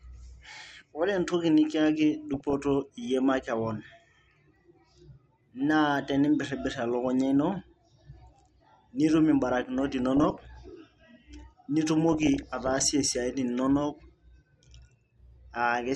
ore entoki nikiaki dupoto iyie makewon naa tenimbiribirr elukunya ino nitum imbarakinot inonok nitumoki ataasie isiaitin inonok uh,